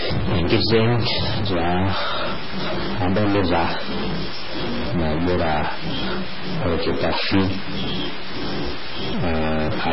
Enkitenk' taa adolita nagira olkitari